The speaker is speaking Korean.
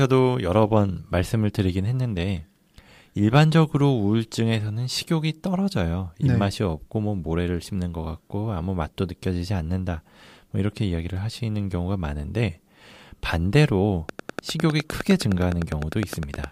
방송에서도 여러 번 말씀을 드리긴 했는데 일반적으로 우울증에서는 식욕이 떨어져요. 네. 입맛이 네. 없고 뭐 모래를 씹는 것 같고 아무 맛도 느껴지지 않는다. 뭐 이렇게 이야기를 하시는 경우가 많은데 반대로 식욕이 크게 증가하는 경우도 있습니다.